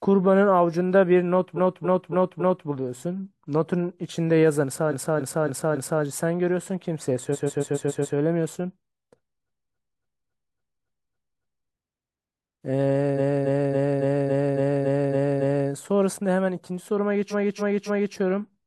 Kurbanın avucunda bir not buluyorsun. Notun içinde yazanı sadece sen görüyorsun, kimseye söylemiyorsun. Ee, sonrasında hemen ikinci soruma geçiyorum.